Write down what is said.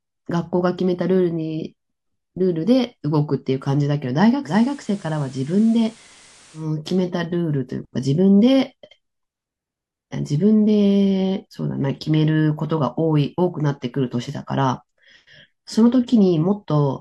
学校が決めたルールに、ルールで動くっていう感じだけど、大学生からは自分で、あの、決めたルールというか、自分で、自分で、そうだな、決めることが多い、多くなってくる年だから、その時にもっと